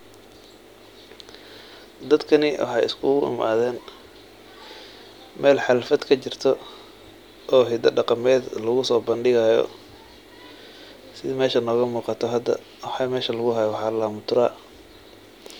Dadkani waxay iskugu imadheen meel xalfad kajirto oo heed dhaqameet laqusobandiqayo, sidhii meesh nogomuqato hada waxa ladaha mutura,